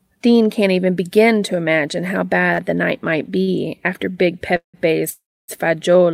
Dean can't even begin to imagine how bad the night might be after Big Pepe's Fagiolo